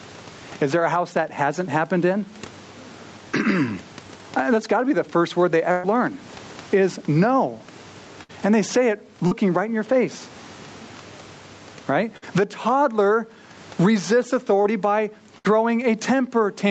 Is there a house that hasn't happened in? That's got to be the first word they ever learn is no. And they say it looking right in your face. Right? The toddler resists authority by throwing a temper